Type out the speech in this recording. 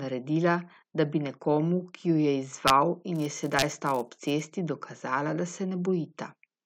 naredila, da bi nekomu, ki ju je izzval in je sedaj stal ob cesti, dokazala, da se ne bojita.